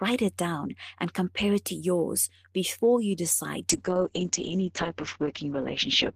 write it down and compare it to yours before you decide to go into any type of working relationship